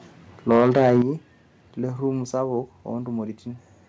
loo iltaai le rumu sapuk o ntumoritin